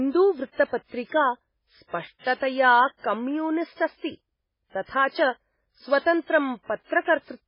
हिन्दु वृत्तपत्रिका स्पष्टतया कम्युनिस्ट् अस्ति, तथा च स्वतन्त्रं पत्रकर्तृत्वं